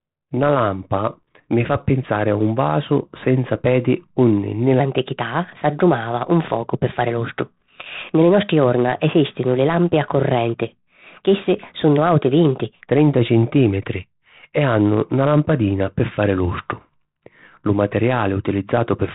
Na lampa mi fa pinsari a un vasu senza pedi unni, nni l'antichità, s'addumava un focu pi fari lustru. Nni li nostri jorna esìstinu li lampi a currenti, chissi sunnu àuti vinti - trenta centìmetri e hannu na lampadina pi fari lustru. Lu materiali utilizzatu pi